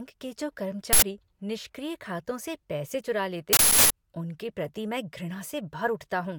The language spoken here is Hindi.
के जो कर्मचारी निष्क्रिय खातों से पैसे चुरा लेते हैं उनके प्रति मैं घृणा से भर उठता हूँ।